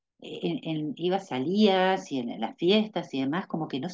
en, en- iba a salidas y en, las fiestas y demás, como que no